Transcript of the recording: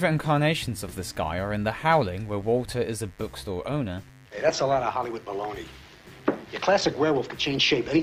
incarnations of this guy are in The Howling, where Walter is a bookstore owner. Hey, that's a lot of Hollywood baloney. Your classic werewolf can change shape